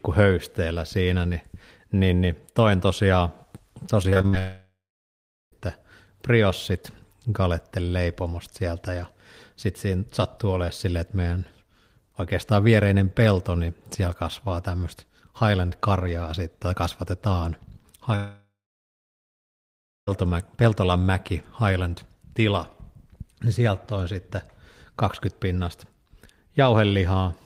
pikkuhöysteellä siinä, niin, niin, niin toin tosiaan, tosiaan meidän sitten priossit galetten leipomosta sieltä ja sitten siinä sattuu olemaan silleen, että meidän oikeastaan viereinen pelto, niin siellä kasvaa tämmöistä Highland-karjaa sitten, tai kasvatetaan – peltomä, Peltolan mäki Highland-tila. Niin sieltä on sitten 20 pinnasta jauhelihaa.